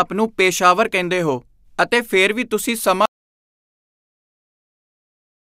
ਆਪ ਨੂੰ ਪੇਸ਼ਾਵਰ ਕਹਿੰਦੇ ਹੋ ਅਤੇ ਫਿਰ ਵੀ ਤੁਸੀਂ ਸਮਾਂ